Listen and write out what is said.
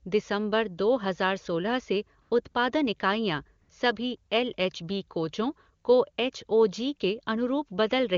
दिसंबर, दो हजार सोलह से उत्पादन इकाइयाँ, सभी एल एच बी कोचों को एच ओ जी के अनुरूप बदल